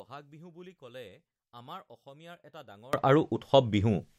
ব'হাগ বিহু বুলি ক'লে আমাৰ অসমীয়াৰ এটা ডাঙৰ আৰু উৎসৱ বিহু